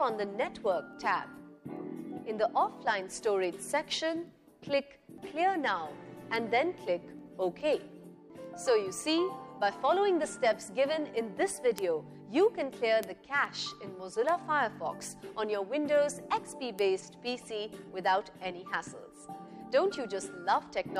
on the Network tab. In the Offline Storage section, click Clear Now and then click OK. So you see, by following the steps given in this video, you can clear the cache in Mozilla Firefox on your Windows XP-based PC without any hassles. Don't you just love